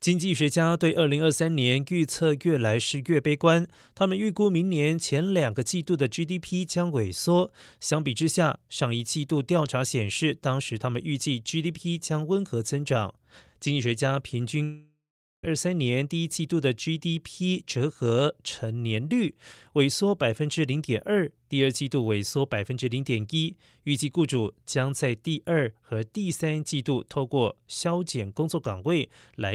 经济学家对二零二三年预测越来是越悲观，他们预估明年前两个季度的 GDP 将萎缩。相比之下，上一季度调查显示，当时他们预计 GDP 将温和增长。经济学家平均二三年第一季度的 GDP 折合成年率萎缩百分之零点二，第二季度萎缩百分之零点一。预计雇主将在第二和第三季度透过削减工作岗位来